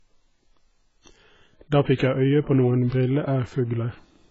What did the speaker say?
Da fikk jeg øye på noen brilleærfugler.